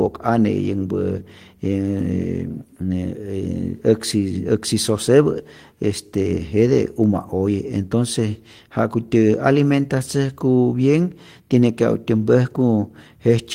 kä'ok ane yähnpä yääää äää äksi aksi sosepä este jete uma oye, entonce ja'kutyä alimentatzäjku bienh tiene que ja'kutyä mpäjku jejtzye